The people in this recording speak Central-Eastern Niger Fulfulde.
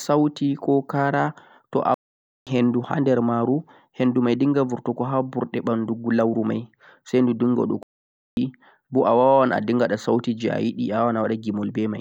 sauti ko kara toh henduu hander maruu henduu mei dinghar burtaghuu haa burtei banduu ghullanduu mei sai donghuu dhum sauti moo awaawan adinghan dei sauti jee ayidi awaawa gemol be mei